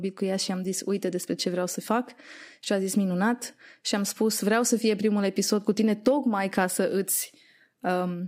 vorbit cu ea și am zis, uite despre ce vreau să fac și a zis minunat și am spus, vreau să fie primul episod cu tine tocmai ca să îți um,